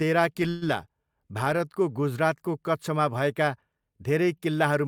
तेरा किल्ला, भारतको गुजरातको कच्छमा भएका धेरै किल्लाहरूमध्ये